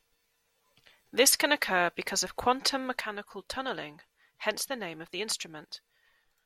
This can occur because of quantum mechanical tunneling, hence the name of the instrument.